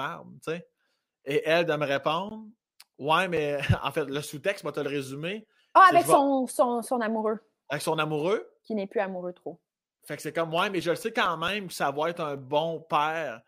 merde, tu sais. Et elle, de me répondre, ouais, mais en fait, le sous-texte, moi, te le résumer. Ah, avec son, son amoureux. Avec son amoureux. Qui n'est plus amoureux trop. Fait que c'est comme, ouais, mais je le sais quand même que ça va être un bon père.